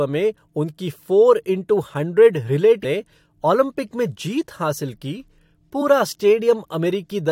में उनकी four into hundred relay ने ओलंपिक में जीत हासिल की, पूरा स्टेडियम अमेरिकी